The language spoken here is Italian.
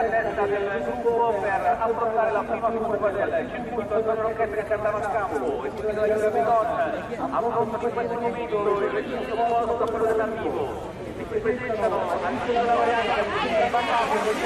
testa del gruppo per affrontare la prima curva del circuito Antonio Rocchetti che cantava a campo e quindi la Juve Begon ha pronto in questo momento il decimo posto per l'arrivo presentano ancora la variante